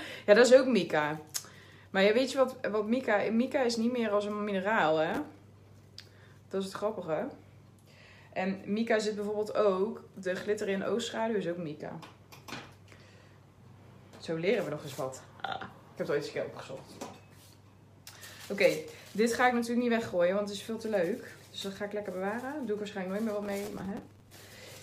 ja, dat is ook Mika. Maar ja, weet je wat, wat Mika... Mika is niet meer als een mineraal, hè? Dat is het grappige. En Mika zit bijvoorbeeld ook... De glitter in oogschaduw is ook Mika. Zo leren we nog eens wat. Ik heb het ooit een keer opgezocht. Oké, dit ga ik natuurlijk niet weggooien, want het is veel te leuk. Dus dat ga ik lekker bewaren. Doe ik waarschijnlijk nooit meer wat mee, maar hè.